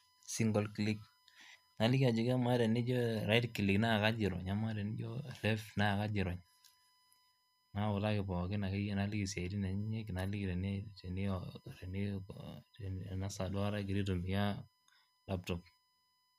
single click naliki ajoki amaa tenijo right click ashu left naa kaji irony. Nautaki pookin naliki siatin enyenyek .Naliki ena saa duo egira aitumiyia laptop.